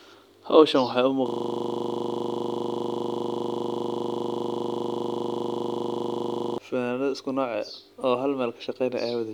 Howshan wexey umuqata haal noc oo fananada ah